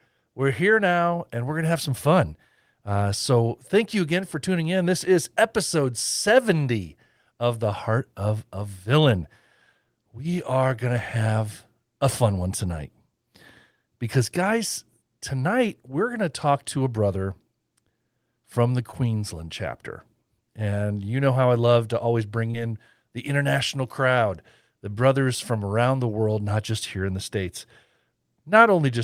We're here now, and we're going to have some fun. Uh, so, thank you again for tuning in. This is episode 70 of The Heart of a Villain. We are going to have a fun one tonight because, guys, tonight we're going to talk to a brother from the Queensland chapter. And you know how I love to always bring in the international crowd, the brothers from around the world, not just here in the States. Not only just